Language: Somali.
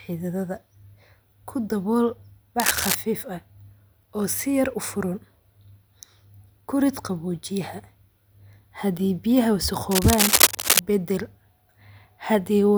xididada, ku dabool wax qafif ah oo si yar u furan, kurid qaboojiyaha, hadii biyaha wasaqooban badal hadii